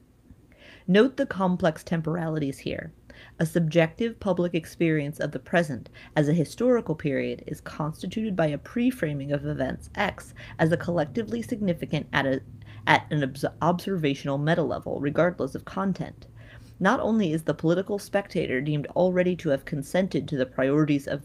Note the complex temporalities here. A subjective public experience of the present as a historical period is constituted by a preframing of events X as a collectively significant at, a, at an obs observational meta level, regardless of content. Not only is the political spectator deemed already to have consented to the priorities of